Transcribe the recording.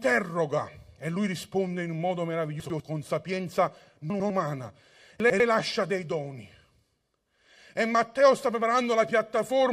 interroga e lui risponde in un modo meraviglioso, con sapienza non umana, e lei lascia dei doni. E Matteo sta preparando la piattaforma